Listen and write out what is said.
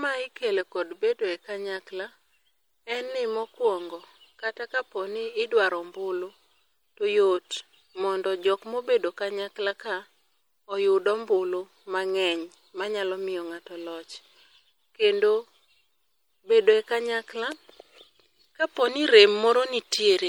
ma ikelo kod bedo e kanyakla, en ni mokwongo, kata ka po ni idwaro ombulu, to yot mondo jok ma obedo kanyakla ka oyud ombulu mangény manyalo miyo ngáto loch. Kendo, bedo e kanyakla, ka po ni rem moro nitiere,